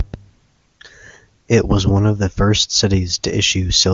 It was one of the first cities to issue silver